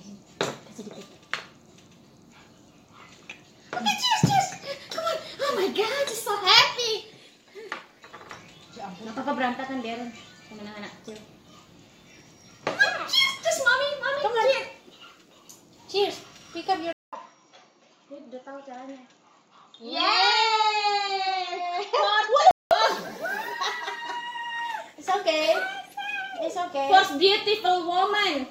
Okay, cheers, cheers. Come on. Oh my God, she's so happy. Ya apa-apa berantakan biarin. Temen anak kecil. ya kak, dia udah tahu caranya Yeay! It's okay. It's okay. First beautiful woman.